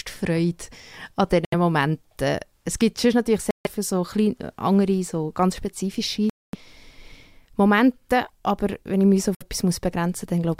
Freude an diesen Momenten. Es gibt schon natürlich sehr viele so kleine, andere, so ganz spezifische Momente, aber wenn ich mich so auf etwas muss begrenzen muss, dann glaube